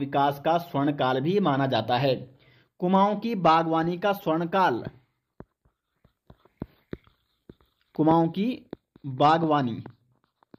विकास का स्वर्ण काल भी माना जाता है कुमाऊं की बागवानी का स्वर्ण काल कुमाऊं की बागवानी